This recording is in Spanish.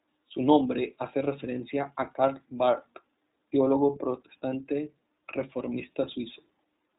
Su nombre hace referencia a Karl Barth, teólogo protestante reformista suizo.